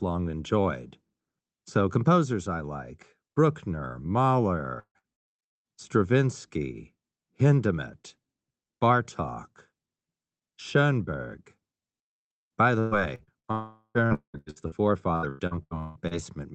long enjoyed. So, composers I like Bruckner, Mahler, Stravinsky, Hindemith, Bartok, Schoenberg. By the way, Schoenberg is the forefather of Don't Go in the Basement